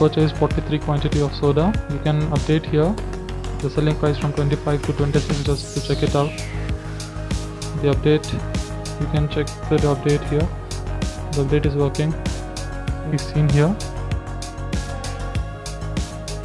purchased 43 quantity of soda you can update here the selling price from 25 to 26 just to check it out the update you can check the update here the update is working is seen here